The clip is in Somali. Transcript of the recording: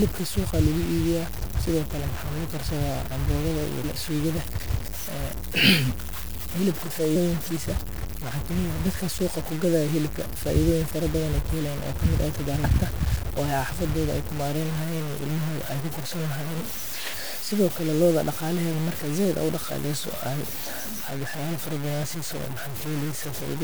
xilibka suqaa laguibiyaa , Sidhokale waxa lagudarsadha ambogada iyo suqadaa, ee xilubka faidoyinkisa waxa. kamid ah, dadka suqaa kugadayo xilibka faidoyin farabadan ay kaxelan taaso kamid taxay, lacagta oo ay hafadodha ay kumareyn laxayen, ilmaxoda aay kukorsani laxayen, Sidhokale looda dagalexedaha marka zaid aad udagaleyso ee waxyala farabadn aad siso, waxa kaxeleysa faidoyin